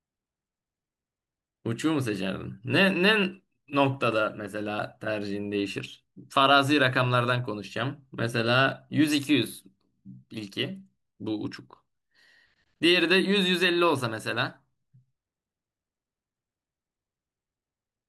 Uçuyor mu seçerdin? Ne, ne noktada mesela tercihin değişir? Farazi rakamlardan konuşacağım. Mesela 100-200 ilki. Bu uçuk. Diğeri de 100-150 olsa mesela.